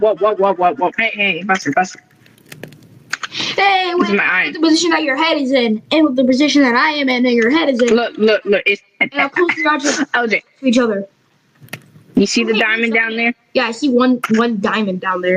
whoa, whoa, whoa, whoa, whoa. Hey, hey, Buster, Buster. Hey, wait. with, with the position that your head is in, and with the position that I am in, and your head is in. Look, look, look. It's, and I'll close the out to, to each other. You see okay, the diamond down there? Yeah, I see one one diamond down there.